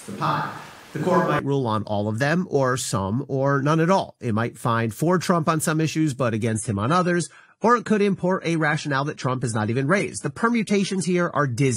the pie. The court might rule on all of them, or some, or none at all. It might find for Trump on some issues, but against him on others, or it could import a rationale that Trump has not even raised. The permutations here are